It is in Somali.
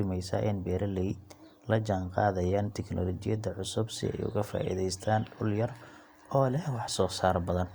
tarjumaysaa in beeraleyda la jaan qaadayaan tiknoolajiyadda cusub si ay uga faa’iidaystaan dhul yar oo leh wax-soo-saar badan.